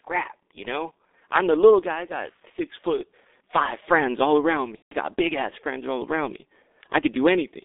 scrap, you know. I'm the little guy. I got six foot five friends all around me. got big ass friends all around me. I could do anything.